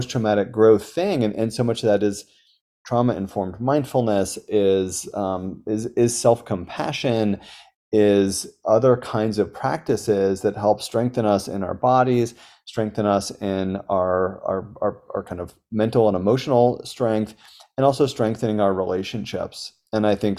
traumatic growth thing and and so much of that is trauma informed mindfulness is um, is is self compassion is other kinds of practices that help strengthen us in our bodies, strengthen us in our, our, our, our, kind of mental and emotional strength, and also strengthening our relationships. And I think